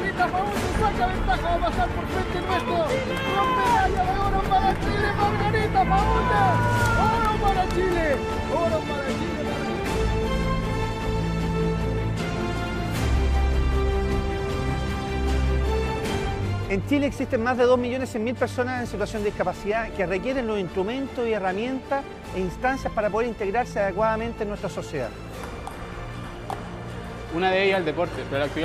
Fauncio saca ventaja va a pasar por frente nuestro. Con medalla de oro para Chile, Margarita Fauncio. Oro para Chile, oro para Chile. En Chile existen más de 2.100.000 personas en situación de discapacidad que requieren los instrumentos y herramientas e instancias para poder integrarse adecuadamente en nuestra sociedad. Una de ellas el deporte, pero en